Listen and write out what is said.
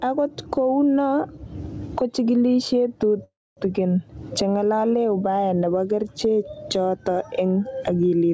Angot kou no ko chikilisyet tutigin che ng'alale ubaya nebo kerichekchoto eng akilit